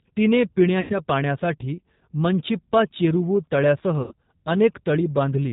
तिने पिण्याच्या पाण्यासाठी मंछिप्पा चेरुवू तळ्यासह अनेक तळी बांधली.